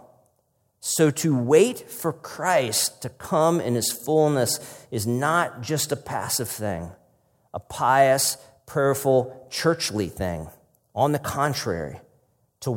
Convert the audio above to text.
So to wait for Christ to come in his fullness is not just a passive thing, a pious, prayerful, churchly thing. On the contrary, to